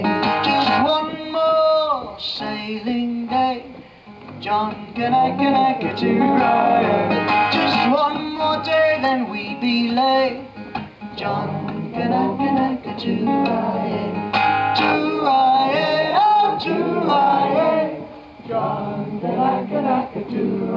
to